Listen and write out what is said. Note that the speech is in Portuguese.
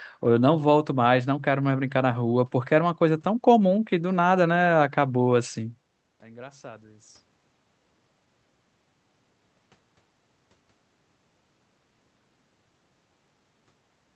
eu não volto mais, não quero mais brincar na rua, porque era uma coisa tão comum que do nada, né, acabou assim. É engraçado isso.